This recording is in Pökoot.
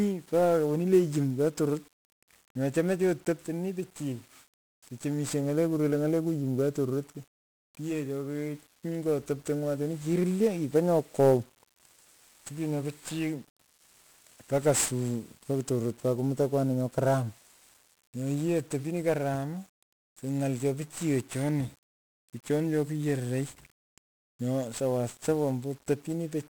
mpaka woni le yum kuu tororot. Nya chomo chi otoptonini pichiy. tochomisho ny. aleku. veloi ny. aleku yum kuu tororot ko. Pich. yee nyo nomi nyo otoptany’wa aton. kirilye yipo nyo kogh. topyo nyo pichiy moaka suu. pa tororot pat kumut akwane nyom karam. Nyo yee otopini karam. ny’ai cho pichiyech choni pohoni cho kiyoroy. Nyo sawasawa ombo otop nyini